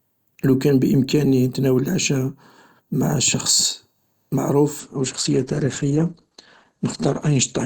لوكان بإمكاني تناول العشاء مع شخص معروف او شخصية تاريخية نختار آينشطاين